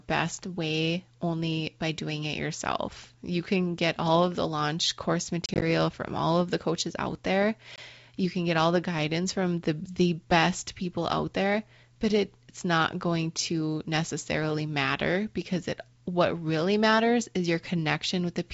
best way only by doing it yourself. You can get all of the launch course material from all of the coaches out there. You can get all the guidance from the the best people out there but it, it's not going to necessarily matter because it what really matters is your connection with the